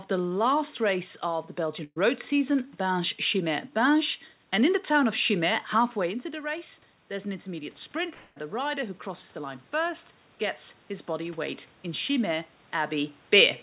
the last race of the Belgian road season, Binche Chimay Binche. And in the town of Chimay, halfway into the race, there's an intermediate sprint the rider who crosses the line first gets his body weight in Chimay Abbey beer.